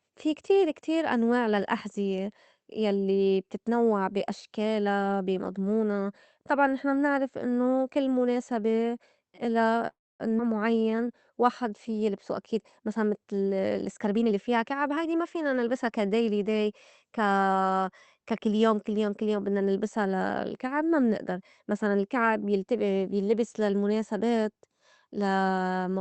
في كتير- كتير أنواع للأحزية يلّي بتتنوّع بي أشكالا بي مضمونا طبعاً نحن منعرف إنّو كل مُناسبة إلا نوع مُعيّن واحد في يلبسو أكيد مسلاً متل السكربينة الّي فيا كعب هيدي ما فينا نلبسا كا daily day كا كل- يوم- كل- يوم- كل يوم بدنا نلبسا للكعب ما منئدر، مسلاً الكعب بيت- بينلبس للمُناسبات لا